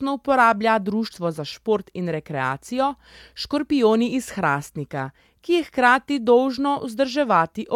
uporablja društvo za šport in rekreacijo Škorpijoni iz Hrastnika, ki je hkrati dolžno vzdrževati